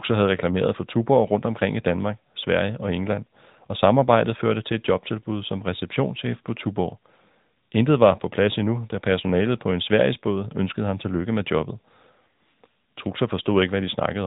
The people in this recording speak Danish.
havde reklameret for Tuborg rundt omkring i Danmark, Sverige og England, og samarbejdet førte til et jobtilbud som receptionschef på Tuborg. Intet var på plads endnu, da personalet på en sveriges båd ønskede ham tillykke med jobbet. Truxa forstod ikke, hvad de snakkede